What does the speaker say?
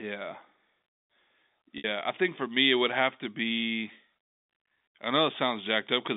Yeah. Yeah. I think for me, it would have to be. I know it sounds jacked up because